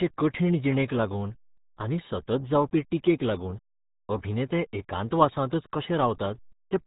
कठीण जिणेक लागून आनी सतत जावपी टिकेक लागून अभिनेते एकांतवासांतच कशे रावतात तें